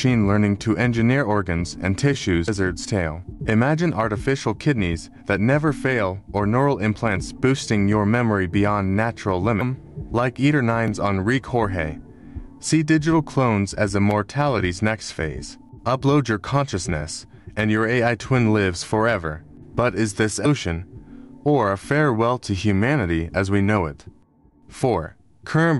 machine learning to engineer organs and tissues lizard's tail. Imagine artificial kidneys that never fail or neural implants boosting your memory beyond natural limits. Some, like ETER9's Henrique Jorge, see digital clones as immortality's next phase. Upload your consciousness, and your AI twin lives forever. But is this evolution, or a farewell to humanity as we know it? 4. Current